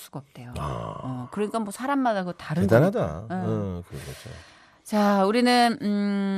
수가 없대요. 아. 어, 그러니까 뭐 사람마다 그 다른. 대단하다. 응. 어, 그렇죠. 자, 우리는 음,